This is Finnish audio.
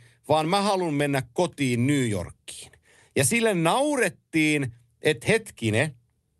vaan mä haluan mennä kotiin New Yorkiin. Ja sille naurettiin, että hetkinen,